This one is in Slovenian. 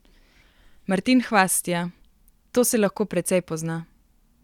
Martin Hvastija: "To se lahko precej pozna.